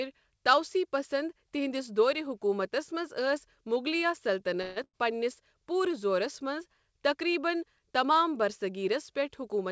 توسیع پسند تہندِس دورِ حکوٗمتس منٛز ٲس مغلیہ سلطنت پننِس پورٕ زورس منٛز، تقریبن تمام برصغیرس پٮ۪ٹھ حکوٗمت